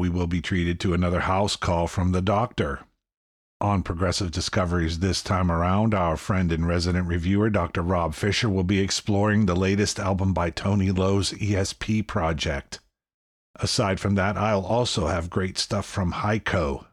we will be treated to another house call from the doctor. On Progressive Discoveries this time around, our friend and resident reviewer, Dr. Rob Fisher, will be exploring the latest album by Tony Lowe's ESP project. Aside from that, I'll also have great stuff from Hyco,